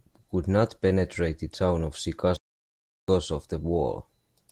could not penetrate the town of Sikasso because of the wall.